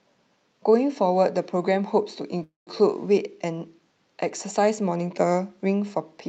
going forward the programme hopes to include weight and exercise monitoring for